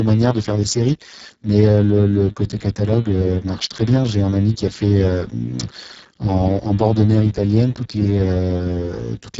manières de faire des séries, mais euh, le, côté catalogue marche très bien. J'ai un ami qui a fait en, bord de mer italienne toutes les, toutes